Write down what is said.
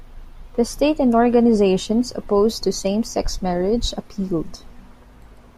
The state and organizations opposed to same-sex marriage appealed.